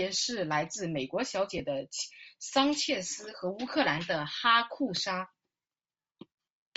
别是来自美国小姐的桑切斯及乌克兰的哈库沙。